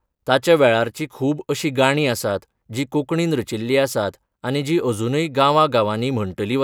ताच्या वेळारचीं खूब अशीं गाणीं आसात जीं कोंकणीन रचिल्ली आसात आनी जीं अजुनूय गांवा गांवांनी म्हणटली